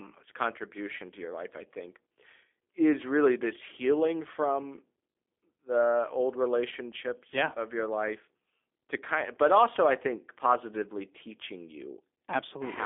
contribution to your life, I think, is really this healing from the old relationships yeah. of your life to kind but also I think positively teaching you absolutely